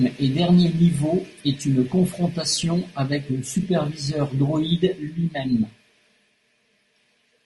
et dernier niveau est une confrontation avec le superviseur droid lui-même.